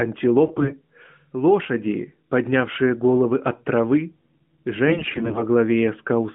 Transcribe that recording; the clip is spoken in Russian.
антилопы, лошади, поднявшие головы от травы, женщины во главе с